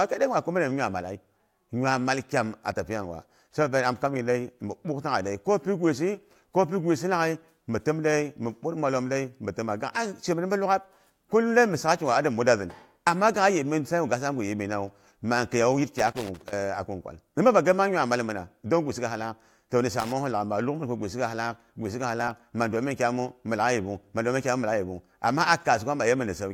kadai ma kumi de nywa mal ai, nyawaimal kyam a tapiya gwa, kulum dai mi sakki gwa a dami wudazin, ama ga yipm a sa'iga ga sam ku gi yipminawu maang khiyanu gitkyak kin kual, mi manbba gin mang nynai mal mina dong gwisi gah laak, toh ni samanghohin laghai maa lungha ko gwisi ga laak, gwisi ga laak, ma duamin kyamu mi lak yebong, ma dwamin kyamu mi lak yebong, ama a kaas kuma ma yepmin